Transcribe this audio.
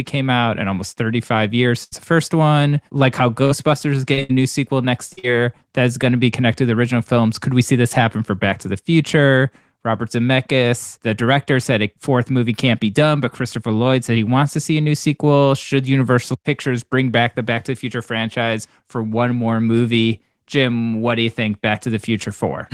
came out and almost 35 years since the first one. Like how Ghostbusters is getting a new sequel next year that is going to be connected to the original films. Could we see this happen for Back to the Future? Robert Zemeckis, the director, said a fourth movie can't be done, but Christopher Lloyd said he wants to see a new sequel. Should Universal Pictures bring back the Back to the Future franchise for one more movie? Jim, what do you think Back to the Future 4?